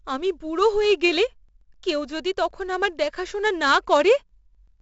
আমি বুড়ো হয়ে গেলে, কেউ যদি তখন আমার দেখাশোনা না করে?